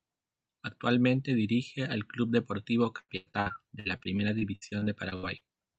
Actualmente dirige al club Deportivo Capiatá de la Primera División de Paraguay.